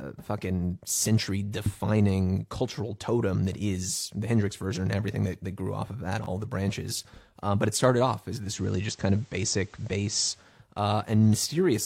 fucking century defining cultural totem that is the Hendrix version and everything that, that grew off of that, all the branches. Uh, but it started off as this really just kind of basic bass uh, and mysterious